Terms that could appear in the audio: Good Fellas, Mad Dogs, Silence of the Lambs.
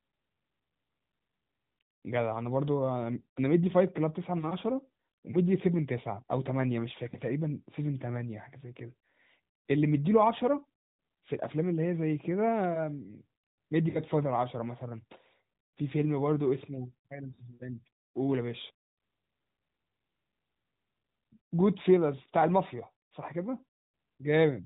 جدع انا برضو انا أنا مدي فايت كلاب 9 من 10 ومدي 7 9 او 8 مش فاكر تقريبا 7 8 حاجه زي كده اللي مديله 10 في الافلام اللي هي زي كده آم، مدي جاد فاذر 10 مثلا في فيلم برضو اسمه سايلنس اوف لامب قول يا باشا جود فيلز بتاع المافيا صح كده جامد